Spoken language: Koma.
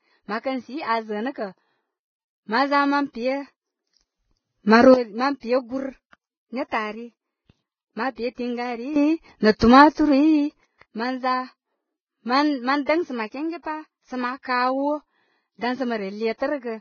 Mə kən sii aa zəə nə' kə', mə za mə pe marori man pe gur n etə, ari. Ma pe tiŋgarii, nə tumaturii, mənza mə mə dəŋsə makeŋge pa sə ma ka woo dan sə mə letərəgə